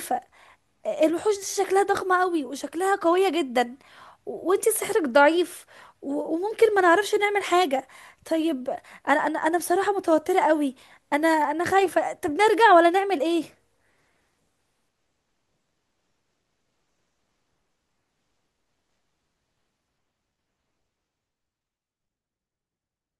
الوحوش دي شكلها ضخمه قوي وشكلها قويه جدا و- وانتي سحرك ضعيف و- وممكن ما نعرفش نعمل حاجه طيب انا انا انا بصراحه متوتره قوي انا انا خايفه طب نرجع ولا نعمل ايه